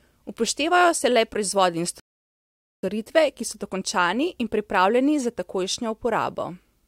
Upoštevajo se le proizvodi in storitve, ki so dokončani in pripravljeni za takojšnjo uporabo.